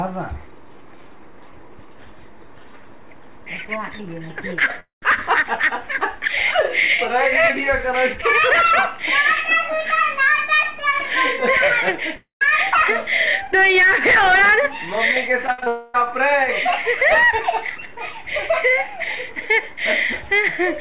छाड़ ना आती है ना की पराई वीडियो करा तो यहाँ पे हो रहा है मम्मी के साथ हो प्रैंक